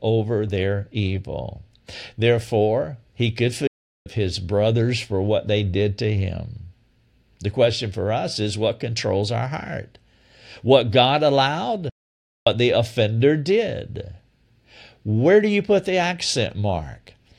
over their evil. Therefore, he could forgive his brothers for what they did to him. The question for us is what controls our heart? What God allowed what the offender did? Where do you put the accent mark?